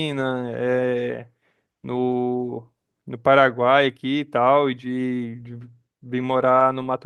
é, no, no Paraguai aqui e tal, e de, de vir morar no Mato